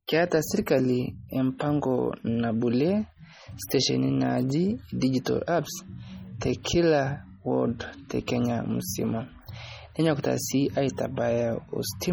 Keeta sirkali empango nabolie station naaji dijital hubs te kila ward te Kenya msima. Neny'okita sii aitabaya ositima